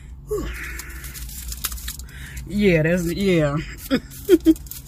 Yeah, that's, yeah.